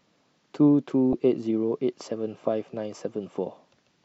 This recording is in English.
two two eight Zero eight seven five nine seven four